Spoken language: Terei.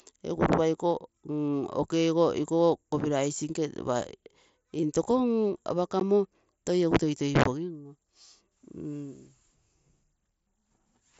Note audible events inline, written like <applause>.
Egu ropa ikogo <hesitation> okego iko kopiro ice nkee intoko apa kamo toi egu toitoi pogim oo.